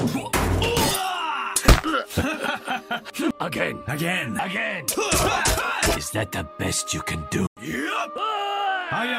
Again. Again. Again. Is that the best you can do? Yep. I am